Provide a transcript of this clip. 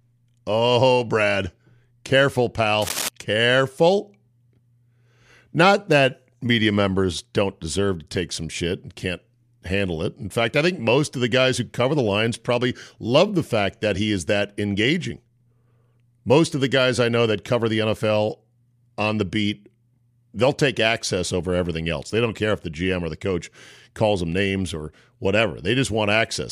oh, Brad, Careful, pal. Careful. Not that media members don't deserve to take some shit and can't handle it. In fact, I think most of the guys who cover the Lions probably love the fact that he is that engaging. Most of the guys I know that cover the NFL on the beat, they'll take access over everything else. They don't care if the GM or the coach calls them names or whatever. They just want access.